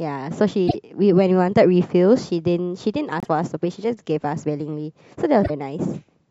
ya so she we when we wanted refills she didn't she didn't ask us for to pay she just gave us willingly so that was very nice